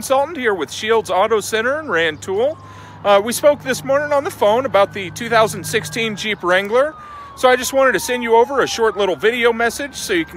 consultant here with Shields Auto Center in Rantoul. Uh, we spoke this morning on the phone about the 2016 Jeep Wrangler. So I just wanted to send you over a short little video message so you can